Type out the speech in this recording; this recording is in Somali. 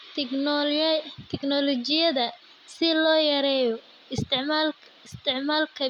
Tignoolajiyada si loo yareeyo isticmaalka